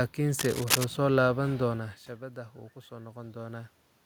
Laakiinse wuxu laso laban donaa shabada wuu ku soo noqon doonaa.